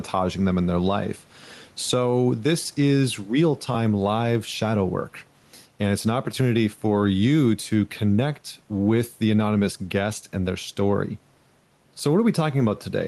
sabotaging them in their life. So, this is real time live shadow work. And it's an opportunity for you to connect with the anonymous guest and their story. So, what are we talking about today?